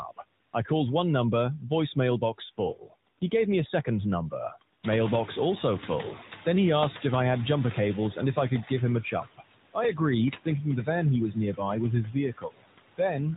up. I called one number, voicemail box full. He gave me a second number, mailbox also full. Then he asked if I had jumper cables and if I could give him a jump. I agreed, thinking the van he was nearby was his vehicle. Then,